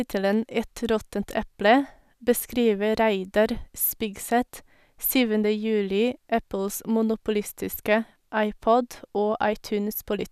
tittelen «Et råttent eple» beskriver Reidar Spigseth 7. juli Apples monopolistiske iPod- og iTunes-politikk.